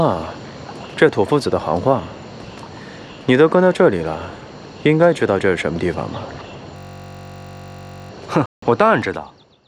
话，这土夫子的行话。你都跟到这里了，应该知道这是什么地方吧？我当然知道，